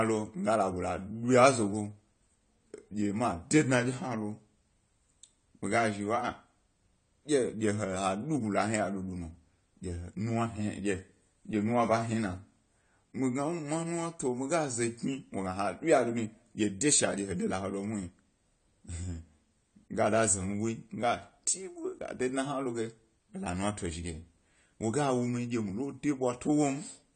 mi ga la gula duya eznago dye ma de dna dye hna lom, wo ga gna dye a, a dye he dula hni ya dudu nu dye nuwn ba hnina, mi gala ma nuwna to mi ga ze kni dye ha duya dudun, dye dashi dye ha la he de lo ge muhni. Ga da ze mi bu, mi gal ti ḃu ga de edna hna lo ge, ga nuwna dye to zhige wo ga wu mi dye mi lo de ḃwa to wom.